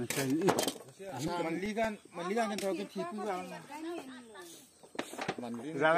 Manligan, manligan kan tawag kiti ko lang. Zala